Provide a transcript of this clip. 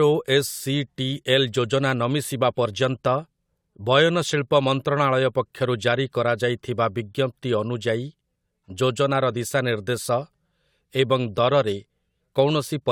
ROSCTL. ଯୋଜନା ନମିଶିବା ପର୍ଯ୍ୟନ୍ତ, ବୟନ ଶିଳ୍ପ ମନ୍ତ୍ରଣାଳୟ ପକ୍ଷରୁ ଜାରି କରାଯାଇଥିବା ବିଜ୍ଞପ୍ତି ଅନୁଯାୟୀ ଯୋଜନାର ଦିଶାନିର୍ଦ୍ଦେଶ ଏବଂ ଦରରେ କୌଣସି